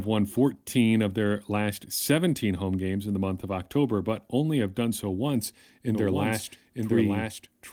won 14 of their last 17 home games in the month of October, but only have done so once in their last three